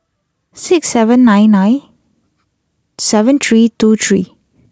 six seven nine nine seven three two three